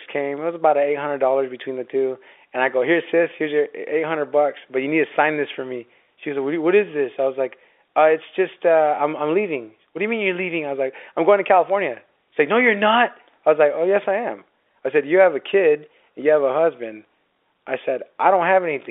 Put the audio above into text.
came. It was about eight hundred dollars between the two. And I go, here, sis, here's your eight hundred bucks, but you need to sign this for me. She was like, what is this? I was like, uh, it's just uh, I'm I'm leaving. What do you mean you're leaving? I was like, I'm going to California. She's like, no, you're not. I was like, oh yes, I am. I said, you have a kid, you have a husband. I said, I don't have anything.